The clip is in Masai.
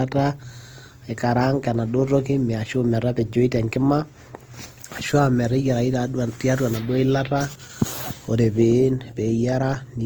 eilata, aikaraang' enaduoo toki ashu metapejoyu tenkima, ashu aa meteyaiaryu tiatua enaduoo ilata, ore pee eyiara,